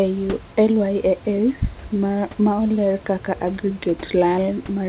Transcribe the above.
ei LAYS ma oler kaka aggregate lal mar